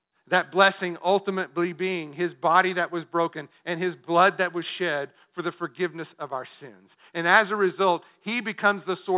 That blessing ultimately being his body that was broken and his blood that was shed for the forgiveness of our sins. And as a result, he becomes the source